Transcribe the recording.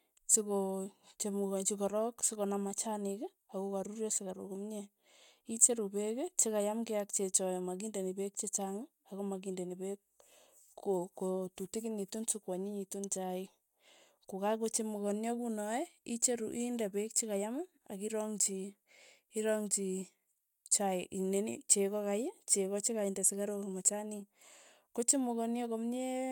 sokochamukanchi korok, sikonam machanik, ako karuryo sikaruk komie, icheru peek ak chakayam kei ak chechoe, makindeni peek chechang, ak makindeni peek ko ko tutikinikitu sokwanyinyitu chaik, ko kakochamukania kunoe, icheru indde peek chekayam akirongnchi irongchi chai ii nini cheko kei, cheko chakainde sukaruk ak machanik, kochemukonio komie,